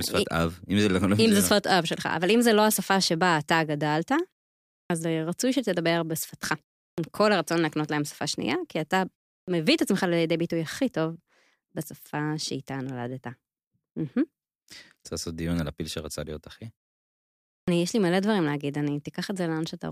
זה שפת אב, אם זה לא... לא אם זה שפת אב שלך, אבל אם זה לא השפה שבה אתה גדלת, אז אה, רצוי שתדבר בשפתך. עם כל הרצון להקנות להם שפה שנייה, כי אתה מביא את עצמך לידי ביטוי הכי טוב בשפה שאיתה נולדת. צריך לעשות דיון על הפיל שרצה להיות אחי. אני, יש לי מלא דברים להגיד, אני תיקח את זה לאן שאתה